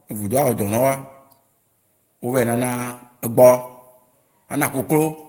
Ne vodua wɔ dɔ na wóa, wó vayi na na egbɔ, wó ana koklo.